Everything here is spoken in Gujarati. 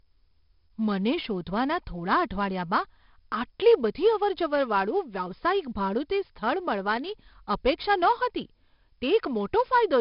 મને શોધવાના થોડા અઠવાડિયામાં આટલી બધી અવરજવર વાળું વ્યવસાયિક ભાડુતી સ્થળ મળવાની અપેક્ષા નહોતી તે એક મોટો ફાયદો